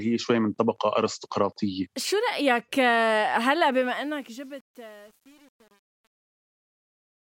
هي شوي من طبقه ارستقراطيه شو رايك آه، هلا بما انك جبت آه، سيره الخطيفه شو